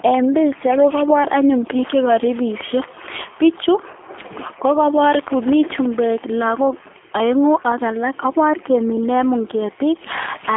En bichait nikobor anyun bik chiko ribisho bik chiko kokobor komiten chumbek look aengu ak alak kabor komine ketik